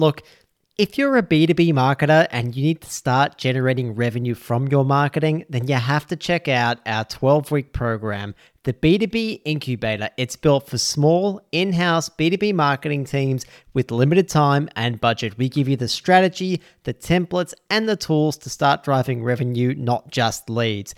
look, if you're a B2B marketer and you need to start generating revenue from your marketing, then you have to check out our 12 week program, the B2B Incubator. It's built for small in house B2B marketing teams with limited time and budget. We give you the strategy, the templates, and the tools to start driving revenue, not just leads.